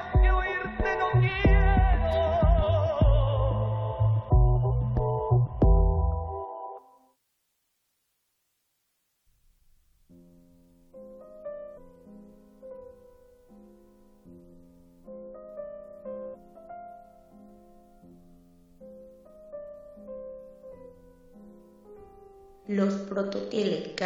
Los prototipos